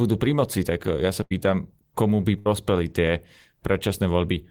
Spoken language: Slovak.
nebudú pri moci, tak eh, ja sa pýtam, komu by prospeli tie predčasné voľby,